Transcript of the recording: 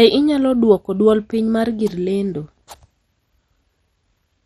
inyalo dwoko dwol piny mar gir lendo?